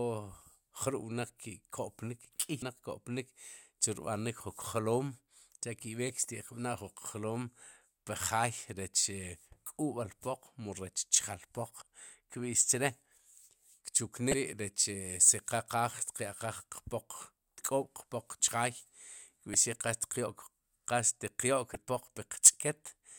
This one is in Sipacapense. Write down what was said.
jrub'wnaq ki'ko'pnik k'iy wnaq ko'pnik chu rb'anik ju kjloom, si cha'ki'b'eek xtiq b'na' jun qjloom, pri jaay rech k'u'b'al poq mu rech chjal poq, kb'ix chre' kchuknik ri'rech si qal qaaj, xtiq ya'qaj qpoq xtk'oob'qpoq chjaay kb'i'xik qa xtiq yo'k qa xtiq yo'k ri poq puq ch'ket.